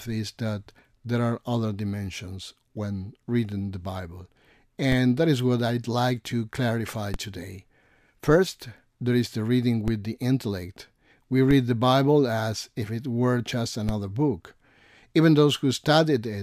is that there are other dimensions when reading the Bible, and that is what I'd like to clarify today. First, there is the reading with the intellect. We read the Bible as if it were just another book. Even those who studied it